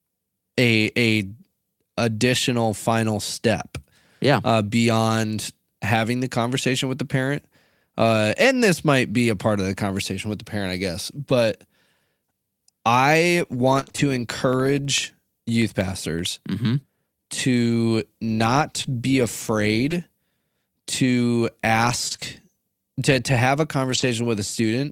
a a additional final step. Yeah. Uh, beyond having the conversation with the parent, uh, and this might be a part of the conversation with the parent, I guess, but I want to encourage youth pastors mm-hmm. to not be afraid to ask to to have a conversation with a student